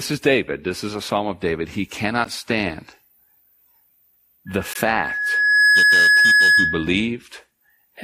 this is David, this is a psalm of David, he cannot stand the fact that there are people who believed